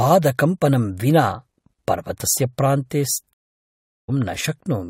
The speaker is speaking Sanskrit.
पादकम्पनं विना पर्वतस्य प्रान्ते स्थातुं न शक्नोमि।